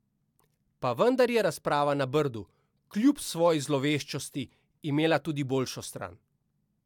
Pa vendar je razprava na Brdu, kljub svoji zloveščosti, imela tudi boljšo stran.